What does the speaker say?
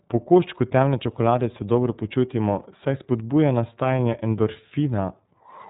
Po koščku temne čokolade se dobro počutimo, saj spodbuja nastajanje endorfina,